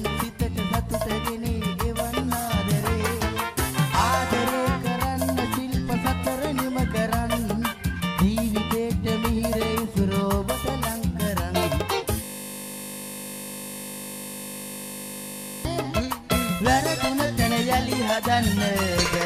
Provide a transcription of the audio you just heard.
හදන්න